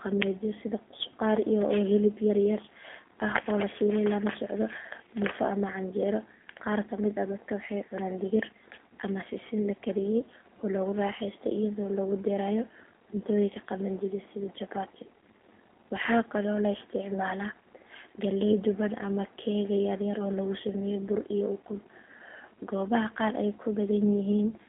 dhaqameedyo sida suqaar oo hilib yaryar ah oo la shiilay lana socdo muufo ama canjeelo. Qaar ka mid ah dadka waxay cunaan digir ama sisin la kariyey oo lagu raaxeysto iyadoo lagu darayo cuntooyinka qamandiga sida chapati. Waxaa kaloo la isticmaalaa galley duban ama keega yar yar oo lagu sameeyo bur iyo ukun. Goobaha qaar oo ay ku badan yihiin